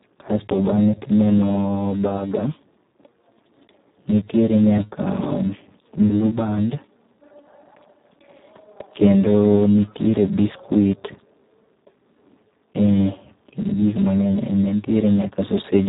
kasto bange ineno burger, nitiere nyaka blueband kendo nitiere biscuit, en gik mang'eny ahinya, nitiere nyaka sausage